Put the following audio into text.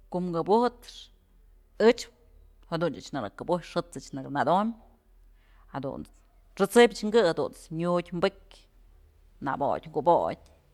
Koom këbujëp xë ëch jadunt's ëch nëkë këbujyë xëtëch nëkë nëdombyë jadunt's xët'sëbyëch kë jadunt's nyüdyë bëkyë nabodyë kubodyë